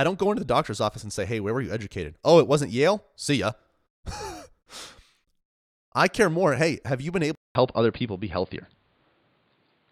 don't go into the doctor's office and say, "Hey, where were you educated?" "Oh, it wasn't Yale." See ya. I care more, "Hey, have you been able to help other people be healthier?"